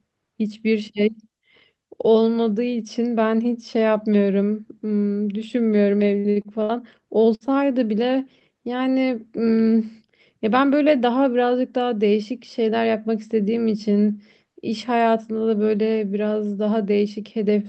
hiçbir şey olmadığı için ben hiç şey yapmıyorum, hmm, düşünmüyorum evlilik falan. Olsaydı bile yani hmm, ya ben böyle daha birazcık daha değişik şeyler yapmak istediğim için iş hayatında da böyle biraz daha değişik hedeflerim